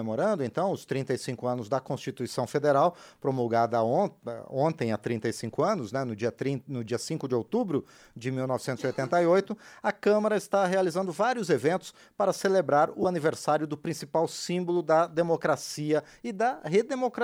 comemorando, então, os 35 anos da Constituição Federal, promulgada on ontem há 35 anos, né, no, dia 30, no dia 5 de outubro de 1988, a Câmara está realizando vários eventos para celebrar o aniversário do principal símbolo da democracia e da redemocratização